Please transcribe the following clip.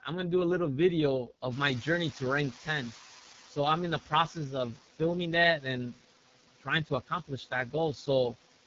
I'm going to do a little video of my journey to rank 10. So I'm in the process of filming that and trying to accomplish that goal. So